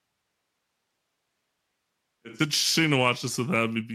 it's interesting to watch this with Abby